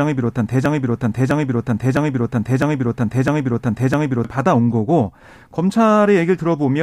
비롯한 대장동 받아온 거고, 검찰의 얘기를 들어보면